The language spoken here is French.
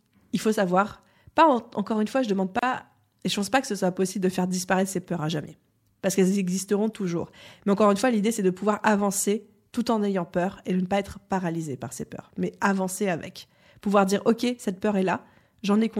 il faut savoir, pas encore une fois, je ne demande pas, et je ne pense pas que ce soit possible de faire disparaître ces peurs à jamais parce qu'elles existeront toujours. Mais encore une fois, l'idée, c'est de pouvoir avancer tout en ayant peur et de ne pas être paralysé par ces peurs, mais avancer avec. Pouvoir dire, OK, cette peur est là, j'en ai